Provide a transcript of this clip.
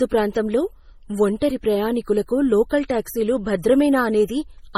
ప్రాంతంలో ఒంటరి ప్రయాణికులకు లోకల్ టాక్సీలు భద్రమేనా అనేది